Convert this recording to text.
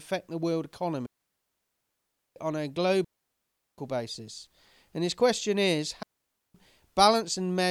affect the world economy on a global basis. And his question is balance and